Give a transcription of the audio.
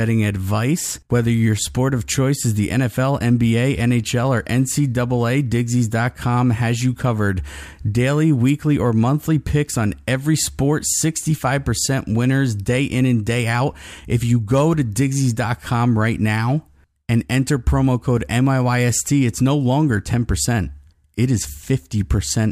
betting advice. Whether your sport of choice is the NFL, NBA, NHL, or NCAA, Digsies.com has you covered. Daily, weekly, or monthly picks on every sport, 65% winners day in and day out. If you go to Digsies.com right now and enter promo code NYYST, it's no longer 10%. It is 50%